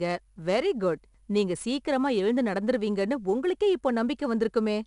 Very good. நீங்க சீக்கிரமா எழுந்து நடந்துருவீங்கன்னு உங்களுக்கே இப்போ நம்பிக்கை வந்துருக்குமே.